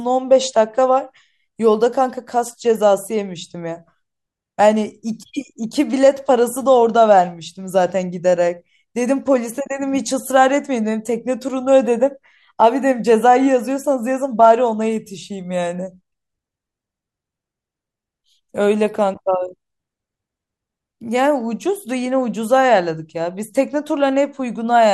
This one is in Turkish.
15 dakika var. Yolda kanka kas cezası yemiştim ya. Yani iki, iki bilet parası da orada vermiştim zaten giderek. Dedim polise dedim hiç ısrar etmeyin dedim. Tekne turunu ödedim. Abi dedim cezayı yazıyorsanız yazın bari ona yetişeyim yani. Öyle kanka. Yani ucuzdu yine ucuza ayarladık ya. Biz tekne turlarını hep uygunu